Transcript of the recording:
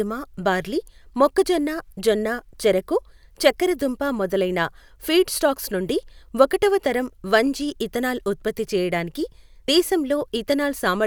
barley, మొక్కజొన్న జొన్న, చెరకు, చక్కెర దుంప మొదలైన ఫీడ్ స్టాక్స్ నుండి ఒకటవ తరం వన్ జి ఇథనాల్ ఉత్పత్తి చేయడానికి దేశంలో ఇథనాల్